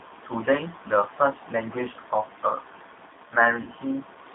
Today the first language of the Meherrin